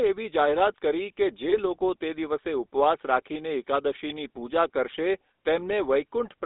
એવી જાહેરાત કરી કે જે લોકો તે દિવસે ઉપવાસ રાખીને એકાદશીની પૂજા કરશે તેમને વૈકુંઠ